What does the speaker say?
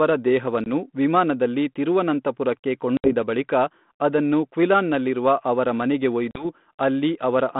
ಅವರ ದೇಹವನ್ನು ವಿಮಾನದಲ್ಲಿ ತಿರುವನಂತಪುರಕ್ಕೆ ಕೊಂಡೊಯ್ದ ಬಳಿಕ ಅದನ್ನು ಕ್ವಿಲಾನ್ನಲ್ಲಿರುವ ಅವರ ಮನೆಗೆ ಒಯ್ದು ಅಲ್ಲಿ ಅವರ